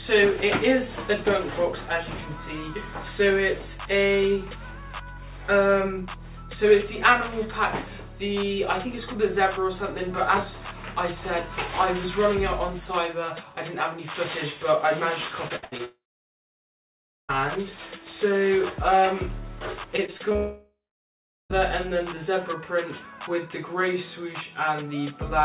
So it is a dunk box, as you can see. So it's a, um, so it's the animal pack. The I think it's called the zebra or something. But as I said, I was running out on cyber. I didn't have any footage, but I managed to cop it anyway. hand. So um, it's got leather and then the zebra print with the grey swoosh and the black,